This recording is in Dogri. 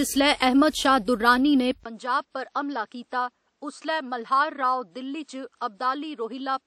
जिसलै अहमद शाह दुर्रानी ने पंजाब पर हमला कीता, उसलै मल्हार राव दिल्ली च अब्दाली रोहिल्ला